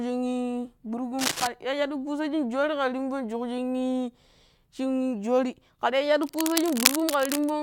shin jori kar iya shado kasa shin gbirkum ƙan rimbon juk shin jori ƙera iya shadu kusa shin jori gbirkum ƙen